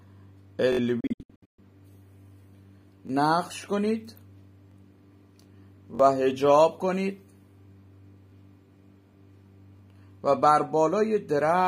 الوی نقش کنید و هجاب کنید و بر بالای درخت